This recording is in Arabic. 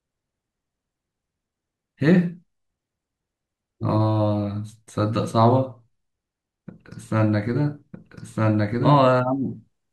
ايه اه تصدق صعبة استنى كده اه يا عم